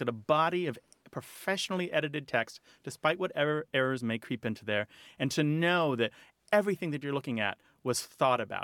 at a body of professionally edited text, despite whatever errors may creep into there, and to know that everything that you're looking at was thought about.